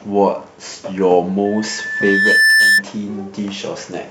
what's your most favourite canteen dish or snack